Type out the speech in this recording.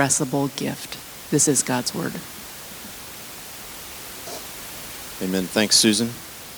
gift. This is God's word. Amen. Thanks, Susan.